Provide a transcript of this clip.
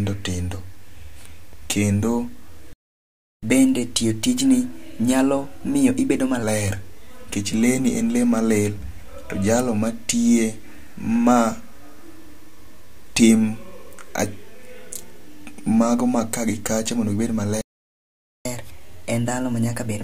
tindo ,kendo bende tiyo tijni nyalo miyo ibedo maler nikech leni en lee malil to jalo matiye ma tim mago ma kaa gi kacha mondo gi bed maler, en dhano manyaka bed